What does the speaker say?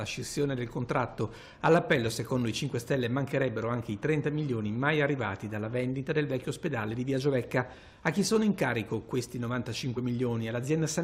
scissione del contratto. All'appello secondo i 5 Stelle mancherebbero anche i 30 milioni mai arrivati dalla vendita proprietà del vecchio ospedale di Via Giovecca. A chi sono in carico questi 95 milioni? All'azienda